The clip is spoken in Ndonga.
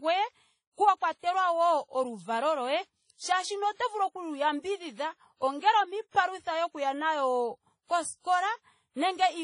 ku kwathela wo oluvalo lwoye shaashino oto vulu okulu yambidhidha ongele omiipalutha yokuya nayo koskola. nenge